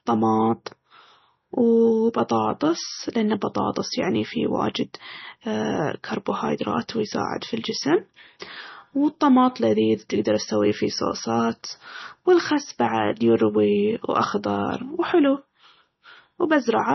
طماط وبطاطس لأن البطاطس يعني فيه واجد أ- كاربوهايدرات ويساعد في الجسم. والطماط لذيذ تقدر تسوي فيه صوصات، والخس بعد يروي وأخضر وحلو. وبزرعه